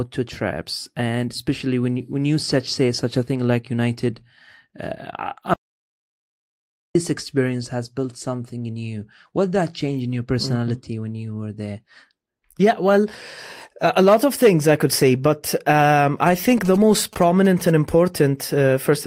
to trips and especially when you, when you such say such a thing like united uh, i'm this experience has built something in you what that change in your hmm. personality mm-hmm. when you were there yeah, well, a lot of things I could say, but um, I think the most prominent and important, uh, first